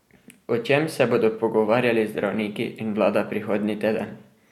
O čem se bodo pogovarjali zdravniki in vlada prihodnji teden?